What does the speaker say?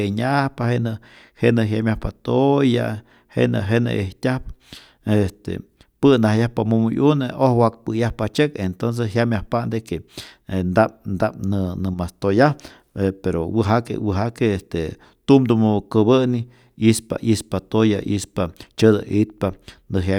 kyenyajpa, jenä jenä jyamyajpa tooya, jenä jenä ijtyaj, este pä'najyajpa mumu 'yune ojwakpä'yajpa tzyek entonce jyamyajpa'nte que nta'p nta'p nä mas toyaj, e pero wäjake wäjake este tumtumä kopä'ni 'yispa 'yispa toya', 'yispa tzyätä itpa nä